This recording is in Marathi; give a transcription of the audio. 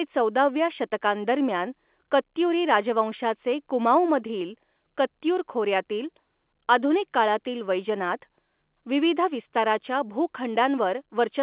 चौदाव्या शतकांदरम्यान, कत्युरी राजवंशाचे कुमाऊमधील कत्युर खोऱ्यातील आधुनिक काळातील वैजनाथ विविध विस्ताराच्या भूखंडांवर वर्चस्व